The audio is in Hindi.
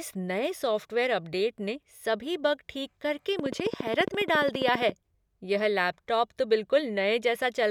इस नए सॉफ़्टवेयर अपडेट ने सभी बग ठीक करके मुझे हैरत में डाल दिया है। यह लैपटॉप तो बिल्कुल नए जैसा चल